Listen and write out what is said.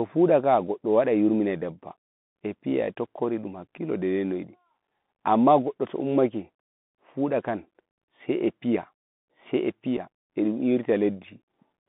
fuɗa ka'a goddo waɗai yurminai dabba e fiya e tokkori ɗum hakkilo dei no yiɗi amma ngoddo to ummake fuda kan seiefiya sei e fiya e ɗum irta leddi